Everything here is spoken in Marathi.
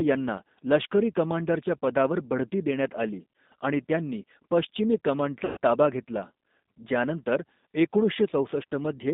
यांना लष्करी कमांडरच्या पदावर बढती देण्यात आली आणि त्यांनी पश्चिमी कमांडचा ताबा घेतला, ज्यानंतर एकोणीसशे चौसष्ट मध्ये